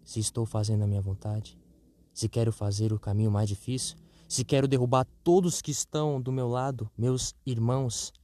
se estou fazendo a minha vontade, se quero fazer o caminho mais difícil, se quero derrubar todos que estão do meu lado, meus irmãos,